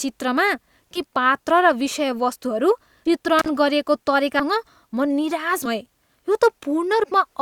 चलचित्रमा केही पात्र र विषयवस्तुहरू चित्रण गरिएको तरिकासँग म निराश भएँ। यो त पूर्ण रूपमा